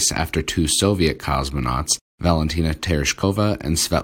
after two Soviet cosmonauts, Valentina Tereshkova and